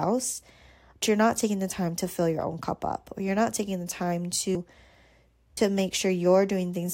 else, but you're not taking the time to fill your own cup up, or you're not taking the time to to make sure you're doing things